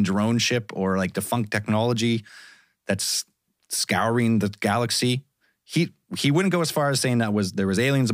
drone ship or like defunct technology that's scouring the galaxy. He he wouldn't go as far as saying that was there was aliens